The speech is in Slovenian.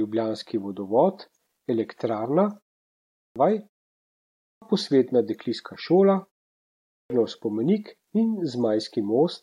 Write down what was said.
ljubljanski vodovod, elektrarna, tramvaj, posvetna dekliška šola, Prešernov spomenik in Zmajski most?